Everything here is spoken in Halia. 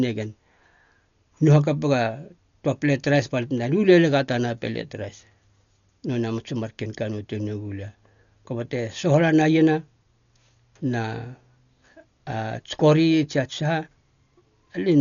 negen, nou hakapega a toa pellet rais balia tena lu leliga tana pelete rais. Nonei a matsi marken kann nou te nou gulia, kaba te sohalana iena na a tsi kori tsia tsiha, alie